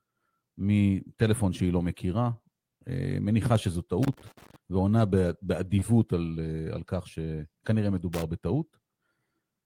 מטלפון שהיא לא מכירה, אה, מניחה שזו טעות, ועונה באדיבות על, אה, על כך שכנראה מדובר בטעות.